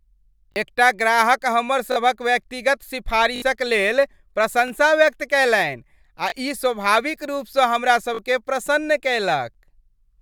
एकटा ग्राहक हमर सभक व्यक्तिगत सिफारिशक लेल प्रशंसा व्यक्त कयलनि आ ई स्वाभाविक रूपसँ हमरा सभकेँ प्रसन्न कयलक।